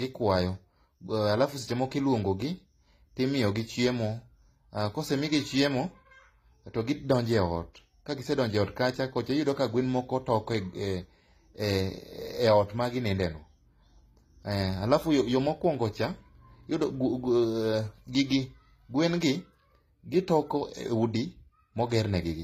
gikwayo. To alafu seche moko iluongogi to imiyogi chiemo, kosemigi chiemo to gidonjo e ot. Ka gisedonkjo eot kacha, kocha iyudo ka gwen moko toko eot maginindeno. alafu ot mokuongo cha iyudo gwen gi, gitoko eudi moger negigi.